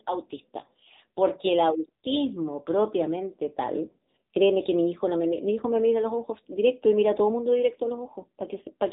autista. Porque el autismo propiamente tal, créeme que mi hijo no me, mi hijo me mira a los ojos directo y mira a todo el mundo directo a los ojos, para que, se- pa'